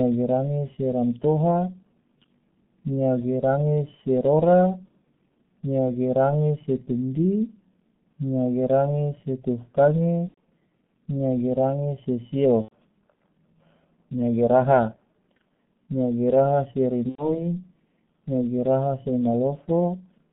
Nyagi range se ramtoha, nyagi range se rora, nyagi range se tomdi, nyagi range se tufkage, nyagi range se sio, nyagi raha, nyagi raha se rimoi, nyagi raha se malofo